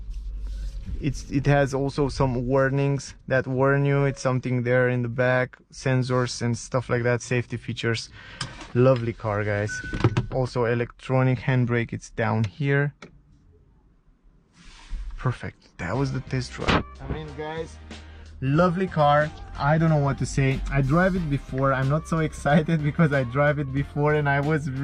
it's it has also some warnings that warn you it's something there in the back sensors and stuff like that safety features lovely car guys also electronic handbrake it's down here perfect that was the test drive. I mean, guys, lovely car. I don't know what to say. I drive it before. I'm not so excited because I drive it before and I was